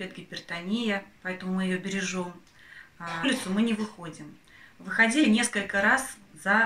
гипертония, поэтому мы ее бережем. А, улицу мы не выходим. Выходили несколько раз за